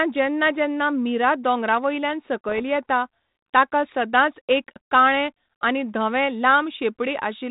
जेन्ना जेन्ना मीरा दोंगरा वयल्यान सकयल येता, ताका सदांच एक काळें आनी धवें लांब शेंपडी